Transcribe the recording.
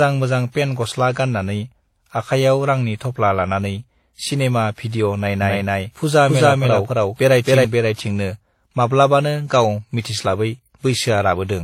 मोजां पेन गस् ला गाननानै आखाइयाव रांनि थफ्ला लानानै सिनेमा भिडिअ नाइनाय फुजा मेलाफोराव बेरायथिं बेरायथिंनो माब् लाबानो गाव मिथिस् लाबै बैसोआ राबोदों